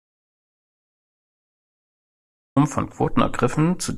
Form von Quoten ergriffen, zu